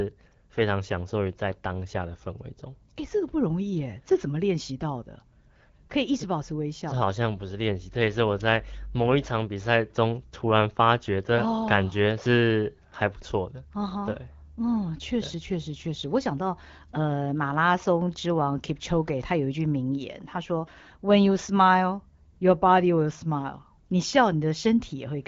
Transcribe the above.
非常享受于在当下的氛围中。哎，这个不容易耶，这怎么练习到的？可以一直保持微笑？这好像不是练习，这也是我在某一场比赛中突然发觉的感觉，是还不错的。哦，对，嗯，确实，确实，确实，我想到呃，马拉松之王 k e e p c h o g e 他有一句名言，他说：“When you smile, your body will smile。”你笑，你的身体也会